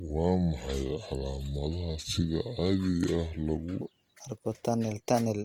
Waa maxay calaamadaha sida caadiga ah lagu arko tunnel tunnel